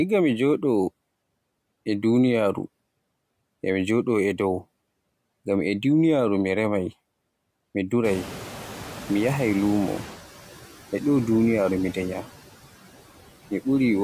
Igga mi joɗo e Duniyaaru e mi joɗo e dow, ngam.e duniyaaru mi remay, mi duraay, mi yahaay lumo, e do duniyaaru mi danya, mi ɓuri